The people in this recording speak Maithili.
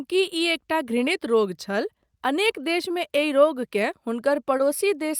चूँकि ई एकटा घृणित रोग छल, अनेक देशमे एहि रोगकेँ हुनकर पड़ोसी